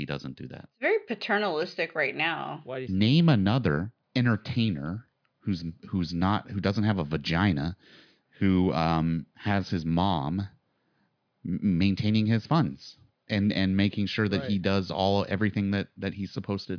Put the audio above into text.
he doesn't do that. It's very paternalistic right now. Why you- Name another entertainer who's who's not who doesn't have a vagina who um, has his mom m- maintaining his funds and and making sure that right. he does all everything that that he's supposed to